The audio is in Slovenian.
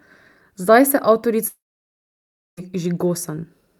Zdaj se avtorica žigosanj.